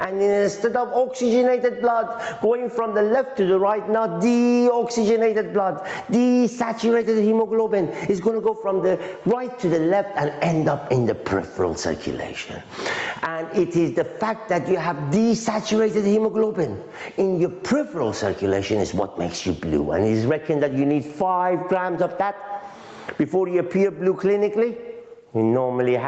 And instead of oxygenated blood going from the left to the right, now deoxygenated blood, desaturated hemoglobin is going to go from the right to the left and end up in the peripheral circulation. And it is the fact that you have desaturated hemoglobin in your peripheral circulation is what makes you blue. And it is reckoned that you need five grams of that before you appear blue clinically, you normally